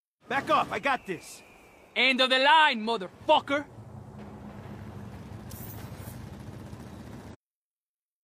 Back off, I got this. End of the line, motherfucker!